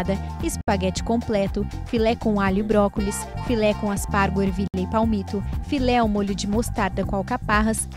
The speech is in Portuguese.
espaguete completo, filé com alho e brócolis, filé com aspargo, ervilha e palmito, filé ao molho de mostarda com alcaparras